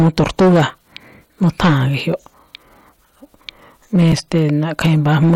tortuga, nutháa̱n ge̱jyoꞌ. Mí e̱ste̱e̱, na̱ꞌkha̱ i̱mba̱ ajmúú